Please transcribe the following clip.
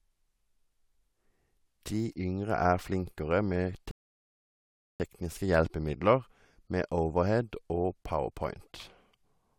De yngre er flinkere med tekniske hjelpemidler, med overhead og powerpoint.